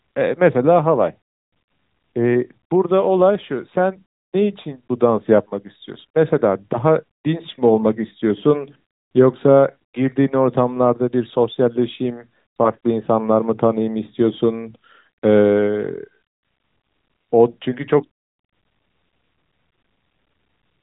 E, mesela halay. E, burada olay şu. Sen ne için bu dansı yapmak istiyorsun? Mesela daha dinç mi olmak istiyorsun? Yoksa girdiğin ortamlarda bir sosyalleşeyim, farklı insanlar mı tanıyayım istiyorsun? E, o çünkü çok